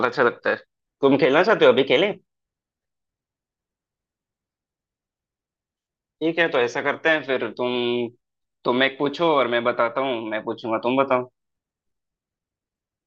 अच्छा लगता है तुम खेलना चाहते हो अभी खेलें ठीक है तो ऐसा करते हैं फिर तुम तुम एक पूछो और मैं बताता हूँ मैं पूछूंगा तुम बताओ